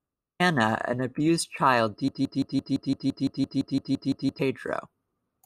Ana, an abused child deep Pedro.